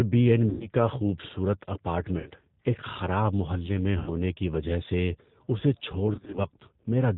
be N کا خوبصورت apartment ایک خراب محلے میں ہونے کی وجہ سے اسے چھوڑتے وقت میرا